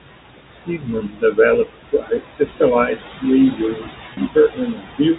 Sigmon developed a specialized radio receiver and